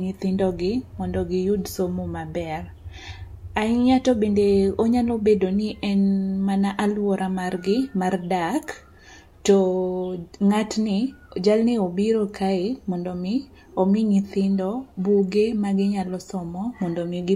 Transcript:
nyithindogi mondo giyud somo maber. Ahinya to bende onyalo bedo ni en mana alwora margi mar dak to jalni obiro kae mondo omi omi nyithindo buge maginyalo somo mondo omi